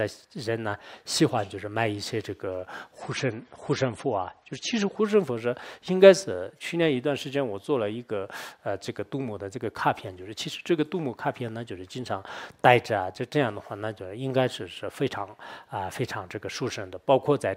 在人呢喜欢就是买一些这个护身护身符啊。就是其实护身符是应该是去年一段时间我做了一个呃这个杜牧的这个卡片，就是其实这个杜牧卡片呢就是经常带着啊，就这样的话那就应该是是非常啊非常这个舒身的，包括在